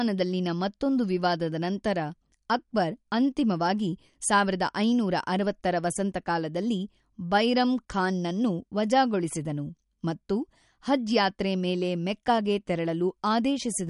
ಆಸ್ಥಾನದಲ್ಲಿನ ಮತ್ತೊಂದು ವಿವಾದದ ನಂತರ, ಅಕ್ಬರ್ ಅಂತಿಮವಾಗಿ ೧೫೬೦ರ ವಸಂತಕಾಲದಲ್ಲಿ ಬೈರಮ್ ಖಾನ್ ನನ್ನು ವಜಾಗೊಳಿಸಿದನು ಮತ್ತು ಹಜ್ ಯಾತ್ರೆ ಮೇಲೆ ಮೆಕ್ಕಾಗೆ ತೆರಳಲು ಆದೇಶಿಸಿದನು.